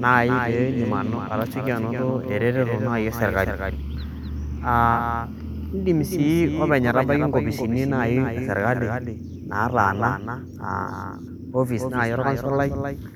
nai pee indim ano atasioki anoto ereteto nai e serkali. Aaa indim sii openy atabaki nkopisini nai e serkali nataana aa office nai orkansolai